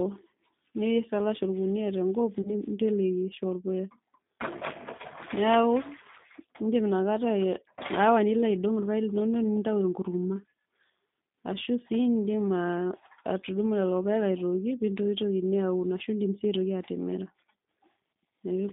nisalash orkunia te nkop ninteleki arashu orpuya. Neeku indim inakata aawa nilo aidong' irpaek linonok nintau enkuruma ashu sii indim atudumu lelo paek apik aji piitokini aun ashu sii piitumoki atimira ee.